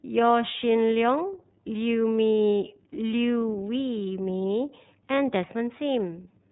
Yaw Shin Leong Liew Wee Liew Wee Mee and Desmond Sim